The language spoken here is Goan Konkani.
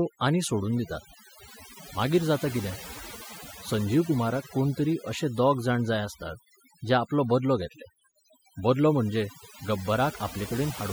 आनी सोडून दितात. मागीर जाता कितें? संजीव कुमाराक कोण तरी अशे दोग जाण जाय आसतात, जे आपलो बदलो घेतले. बदलो म्हणजे, गब्बराक आपलेकडेन हाडून